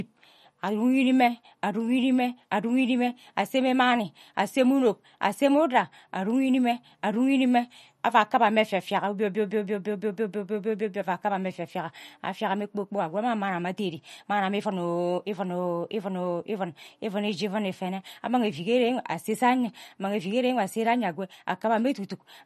adogiri mme adogiri mme adogiri ase mme mani ase mme unuk ase mme mme uda adoguri mme adoguri mme evea akiba mme efiafiaka obie obie obie obie obie obie obie obie obie obie obie obie ava kiba mme efiafiaka afiaka kpor kpok akwo abha amang mani amme aderi mani amme ivun ivun ivun ivun ivun ije ivun ifone amang evikere enw ase ase asai nye ammang evikere enwe ase ran yen akwo akiba mme edu eduk